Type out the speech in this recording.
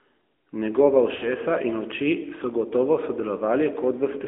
Njegova ušesa in oči so gotovo sodelovali, kot v